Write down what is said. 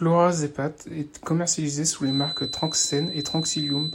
clorazépate est commercialisé sous les marques Tranxène et Tranxilium par